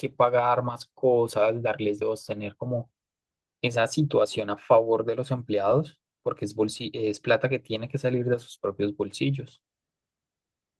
que pagar más cosas, darles tener como esa situación a favor de los empleados, porque es, bolsi- es plata que tiene que salir de sus propios bolsillos.